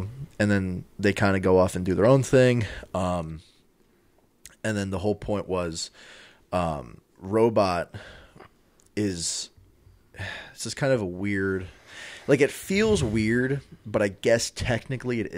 and then they kind of go off and do their own thing um, and then the whole point was um, robot is this is kind of a weird like it feels weird but i guess technically it